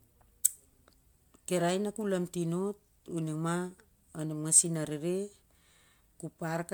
kirai na ku lamtin af, uning ma onep ngasin arere, ku par